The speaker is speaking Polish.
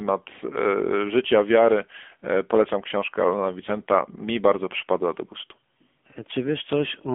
temat e, życia, wiary. Polecam książkę Alana Wicenta. Mi bardzo przypadła do gustu. Czy wiesz coś